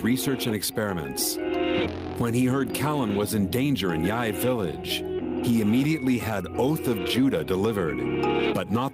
research and experiments. When he heard Kallen was in danger in Yae village, he immediately had Oath of Judah delivered, but not